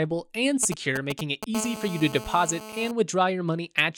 and secure, making it easy for you to deposit and withdraw your money at